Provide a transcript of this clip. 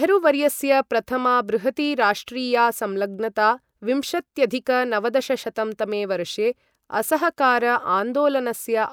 वर्यस्य प्रथमा बृहती राष्ट्रिया संलग्नता विंशत्यधिक नवदशशतं तमे वर्षे असहकार आन्दोलनस्य